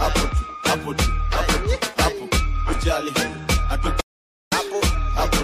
Hapo,